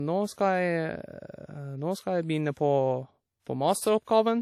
nå skal jeg nå skal jeg begynne på på masteroppgaven.